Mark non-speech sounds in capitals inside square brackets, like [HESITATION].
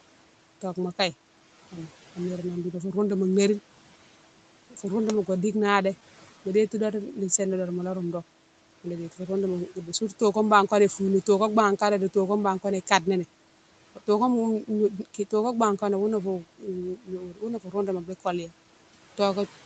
togouma kagne hanni a nérine an dounama fo roundouma nérine, fou roundouma wo dike nadé mo déti doron di sini doron mola roundo nérine fou roundouma [HESITATION] mo sourto comme bane kanan founi togone baghme kanan di togone baghme kana ikade ni, togone [HESITATION] togone baghme kanéyi ghounou fé [HESITATION] wouné fou roundouma di koligna, togou,